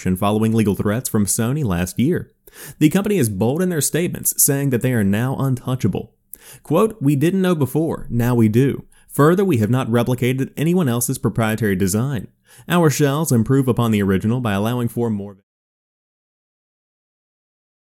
following legal threats from Sony last year. The company is bold in their statements, saying that they are now untouchable. Quote, We didn't know before, now we do. Further, we have not replicated anyone else's proprietary design. Our shells improve upon the original by allowing for more ventilation. We will be able to sell even after